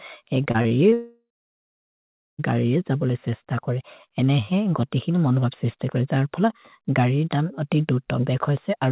अजए। गरिर् गरिर् जबले सेश्त कोरे। एने हेइ गति हिनु मनोबब् सेश्त कोरे। जार् फोल गरिर् दम् अति दुध् दोघ् देख् होइसे